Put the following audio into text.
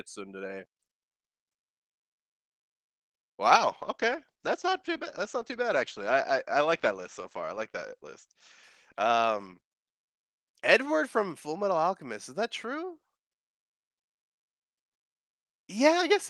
Sunday. Wow. Okay. That's not too bad. That's not too bad actually. I, I I like that list so far. I like that list. Um, Edward from Full Metal Alchemist. Is that true? Yeah, I guess